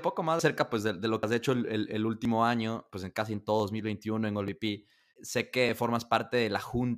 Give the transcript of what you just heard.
poco más acerca pues, de, lo que has hecho el, el, último año, pues en casi en todo 2021 en Olvipi. Sé que formas parte de la junta